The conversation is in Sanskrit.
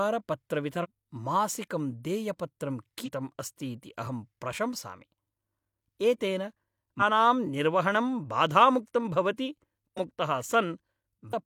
समाचारपत्रवितरणार्थं मासिकं देयपत्रं व्यवस्थितम् अस्ति इति अहं प्रशंसामि, एतेन व्ययानां निर्वहणं बाधामुक्तं भवति चिन्तामुक्तः सन्